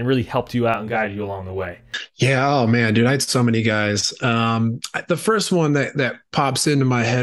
really helped you out and guided you along the way? Yeah, oh man, dude, I had so many guys. Um, the first one that that pops into my head